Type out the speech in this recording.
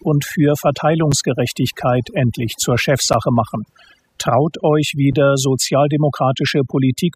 und für Verteilungsgerechtigkeit endlich zur Chefsache machen traut euch wieder sozialdemokratische Politik